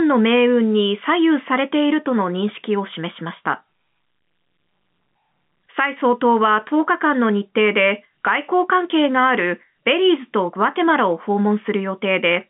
の命運に左右されているとの認識を示しました。蔡総統は10日間の日程で外交関係があるベリーズとグアテマラを訪問する予定で、